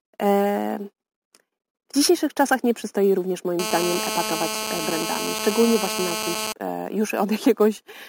W dzisiejszych czasach nie przystoi również moim zdaniem epatować e, brandami, szczególnie właśnie na jakimś, e, już od, jakiegoś,